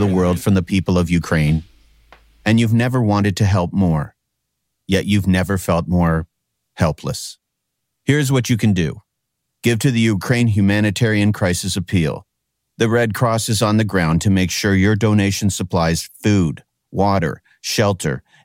the world from the people of Ukraine. And you've never wanted to help more, yet you've never felt more helpless. Here's what you can do give to the Ukraine Humanitarian Crisis Appeal. The Red Cross is on the ground to make sure your donation supplies food, water, shelter,